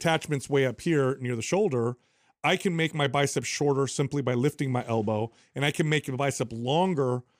attachment's way up here near the shoulder, I can make my bicep shorter simply by lifting my elbow, and I can make the bicep longer